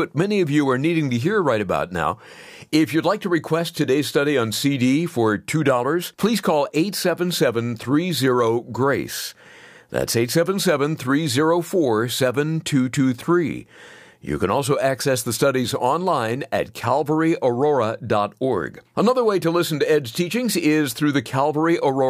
what many of you are needing to hear right about now. If you'd like to request today's study on CD for $2, please call 877 30 GRACE. That's 877 304 7223. You can also access the studies online at calvaryaurora.org. Another way to listen to Ed's teachings is through the Calvary Aurora